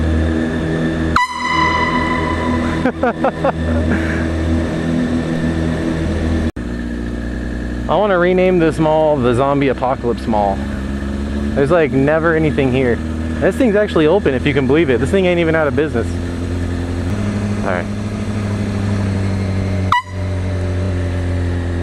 I want to rename this mall the Zombie Apocalypse Mall. There's like never anything here. This thing's actually open if you can believe it. This thing ain't even out of business. Alright.